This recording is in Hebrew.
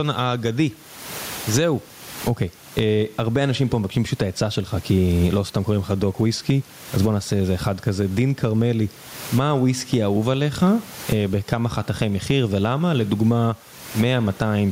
האגדי. זהו. אוקיי, אה, הרבה אנשים פה מבקשים פשוט את העצה שלך, כי לא סתם קוראים לך דוק וויסקי, אז בוא נעשה איזה אחד כזה. דין כרמלי, מה הוויסקי האהוב עליך, אה, בכמה חתכי מחיר ולמה? לדוגמה, 100, 200,